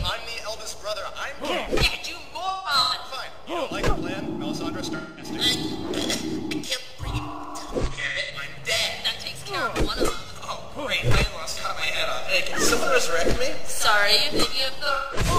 I'm the eldest brother. I'm King. Yeah, you moron! Fine. You don't like the plan? Melisandre, start casting. I, I can't breathe. Damn it, I'm dead. That takes care of one of them. Oh, great. I lost cut my head off. Hey, can someone resurrect me? Sorry, you're thinking of Thoros.